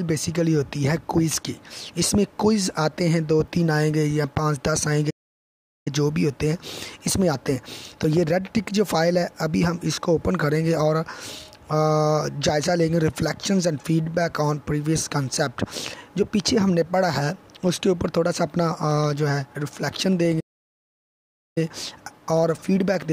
basically होती है quiz की इसमें क्विज़ आते हैं दो तीन आएंगे या पाँच दस आएंगे जो भी होते हैं इसमें आते हैं तो ये रेड टिक जो फ़ाइल है अभी हम इसको ओपन करेंगे और जायज़ा लेंगे reflections and feedback on previous concept जो पीछे हमने पढ़ा है उसके ऊपर थोड़ा सा अपना आ, जो है रिफ्लेक्शन देंगे और फीडबैक देंगे कि